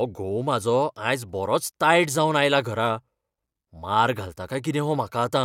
घोव म्हाजो आयज बरोच तायट जावन आयला घरा. मार घालता काय कितें हो म्हाका आतां?